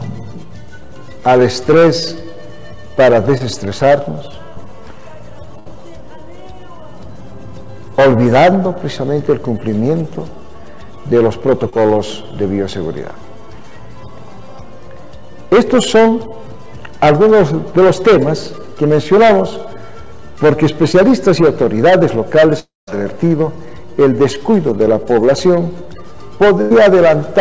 al estrés para desestresarnos? Olvidando precisamente el cumplimiento de los protocolos de bioseguridad. Estos son algunos de los temas que mencionamos porque especialistas y autoridades locales advertido el descuido de la población podría adelantar